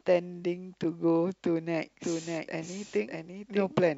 intending to go to next anything no plan